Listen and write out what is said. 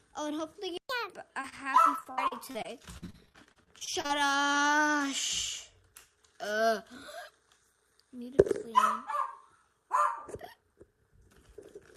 Oh, and hopefully you have a happy Friday today. Shut up. Uh, need to clean.